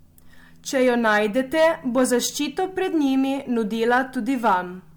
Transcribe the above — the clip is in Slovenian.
Če jo najdete, bo zaščito pred njimi nudila tudi vam.